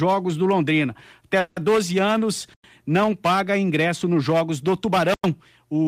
jogos do Londrina? Até 12 anos não paga ingresso nos jogos do Tubarão. O